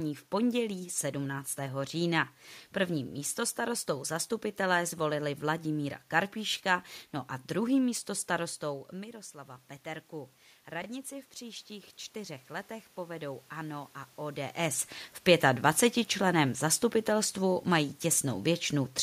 v pondělí 17. října. Prvním místostarostou zastupitelé zvolili Vladimíra Karpíška, no a druhým místostarostou Miroslava Peterku. Radnici v příštích čtyřech letech povedou ANO a ODS. V 25 členem zastupitelstvu mají těsnou většinu